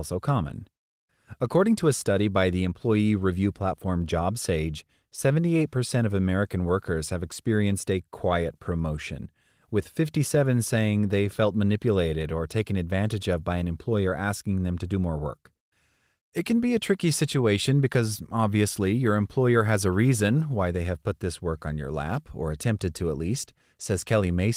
also common. According to a study by the employee review platform JobSage, 78% of American workers have experienced a quiet promotion, with 57 saying they felt manipulated or taken advantage of by an employer asking them to do more work. It can be a tricky situation because obviously your employer has a reason why they have put this work on your lap, or attempted to at least, says Kelly Mason,